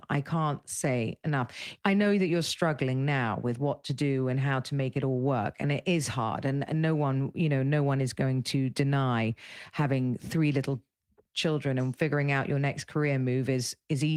I can't say enough. I know that you're struggling now with what to do and how to make it all work. And it is hard. And, and no one, you know, no one is going to deny having three little children and figuring out your next career move is is